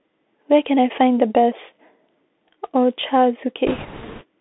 where can I find the best Ochazuke